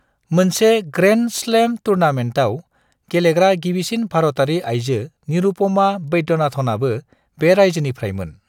मोनसे grand slam टूर्नामेन्टआव गेलेग्रा गिबिसिन भारतारि आइजो निरुपमा वैद्यनाथनआबो बे रायजोनिफ्रायमोन।